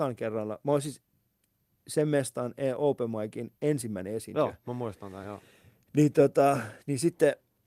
kerralla, mä oon siis sen mestaan e Open Mikein ensimmäinen esiintyjä. Joo, mä muistan tämän, joo. Niin, tota, niin sitten